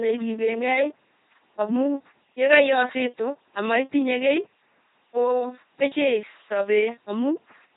neiripengei amuu yekaiosituu amaitinye kiiy koo pichiiy sapee amuu